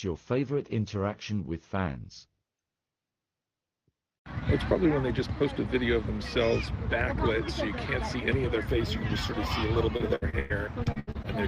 your favorite interaction with fans? It's probably when they just post a video of themselves backlit so you can't see any of their face, you can just sort of see a little bit of their hair and they're